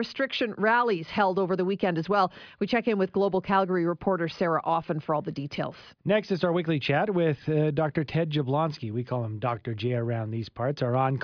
restriction rallies held over the weekend as well. We check in with Global Calgary reporter Sarah Offin for all the details. Next is our weekly chat with uh, Dr. Ted Jablonski. We call him Dr. J around these parts, our on